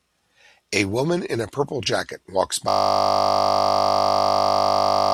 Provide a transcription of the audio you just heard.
A woman in a purple jacket walks by